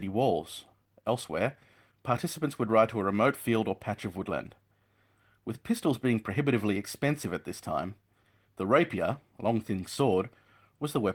walls. Elsewhere, participants would ride to a remote field or patch of woodland. With pistols being prohibitively expensive at this time, the rapier, a long thin sword, was the weapon